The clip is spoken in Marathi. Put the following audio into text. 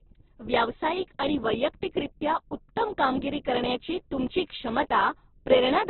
व्यावसायिक आणि वैयक्तिकरित्या उत्तम कामगिरी करण्याची तुमची क्षमता प्रेरणादायी